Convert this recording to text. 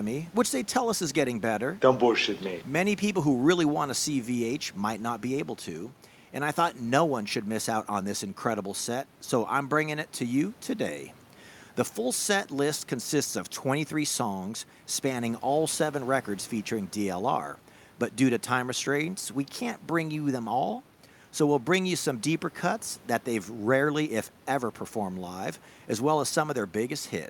which they tell us is getting better, don't bullshit me. Many people who really want to see VH might not be able to. And I thought no one should miss out on this incredible set, so I'm bringing it to you today. The full set list consists of 23 songs spanning all seven records featuring DLR but due to time restraints, we can't bring you them all. So we'll bring you some deeper cuts that they've rarely, if ever, performed live, as well as some of their biggest